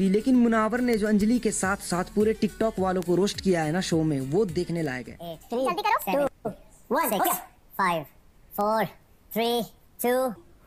होगी लेकिन मुनावर ने जो अंजलि के साथ साथ पूरे टिकटॉक वालों को रोस्ट किया है ना शो में वो देखने लायक है